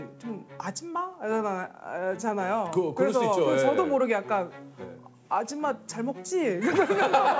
좀 아줌마잖아요. 그, 래서 저도 예. 모르게 약간 네. 아줌마 잘 먹지? 그랬다고